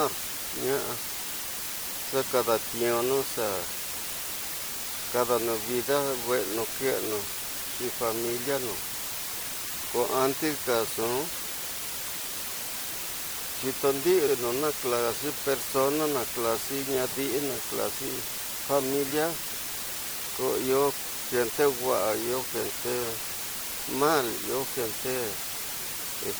acompañanana xa kada ñunu xa kadanu vida wenenu nu keni nu xirin familia nu ko antik kanxu, xiton disinu na klasi persona, na klasi ñadiñi, na klasi familia ko iyo, gente wawa, iyo gente ñnai, iyo gente este